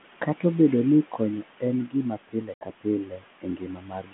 Kata obedo ni konyo en gima pile pile e ngima mar